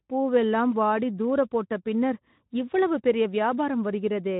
பூவெல்லாம் வாடி, தூர போட்ட பின்னர், இவ்வளவு பெரிய வியாபாரம் வருகிறதே..